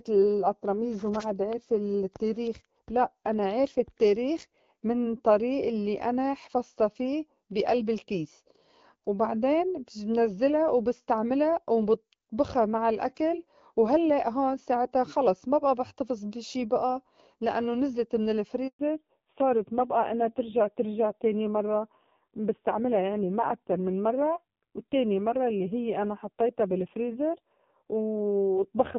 الأطرميز وما عاد عارفة التّاريخ لأ أنا عارفة التّاريخ من الطريئ الّي أنا حفظتا في بي ألب الكيس وبعدين بنزّلا وبسْتعملا وبطبُخا مع الأكل وهلّئ هون ساعتا خلص ما بئى بحتفظ بي شي بئى لأنّو نِزْلت من الفريزر صارت ما بئى إنّا ترجع ترجع تاني مرّة بستعملا يعني ما أكتر من مرّة وتّاني مرّة الّي هيّ أنا حطيتا بالفريزر و طْبخت